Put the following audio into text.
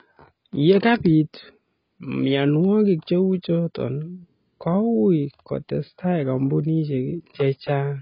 Ye kabiit mienwokik che uchoto koui kotestai kampunisiek che chang'